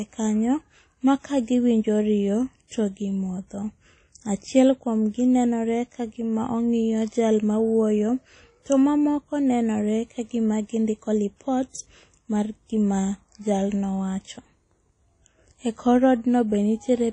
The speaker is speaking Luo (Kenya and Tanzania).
kanyo ma ka giwinjo riyo to gimodho. Achiel kuomgi nenore ka gima ong'iyo jal ma owuoyo to mamoko nenore ka gima gindiko lipot mar gima jalno wacho. E kor odno be nitiere